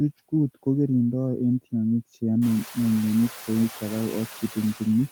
koot kogirindoi en tiongik cheamei ngogenik cheu Chagau ak kibungbungit